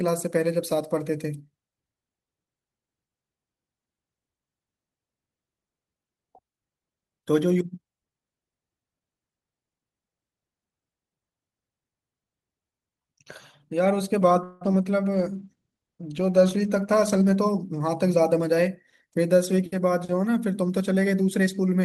class से पहले जब साथ पढ़ते थे तो जो यू- यार उसके बाद तो मतलब जो दसवीं तक था असल में तो वहां तक ज्यादा मजा आए फिर दसवीं के बाद जो है ना फिर तुम तो चले गए दूसरे स्कूल में